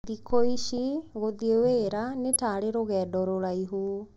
Thikũ ici, gũthiĩ wĩra nĩ ta arĩ rũgendo rũraihu.